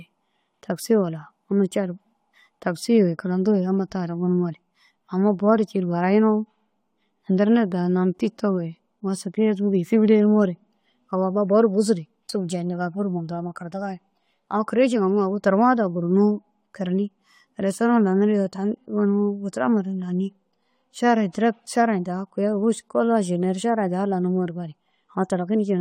takisi amma tara gonumore ama bo ru cii ru burayinnoo enternet daha nam tîtok ye pibili nimoo re. Amma bor bussu šug jeyintiga bur muntu amma kirdiga au kiri ciiŋa au turowa daha gurunnoo kireni. Restôra laniriyo tani gotoroma daha lani šariya daha direk šariya daha lanimoo re gali au talakini ciiŋa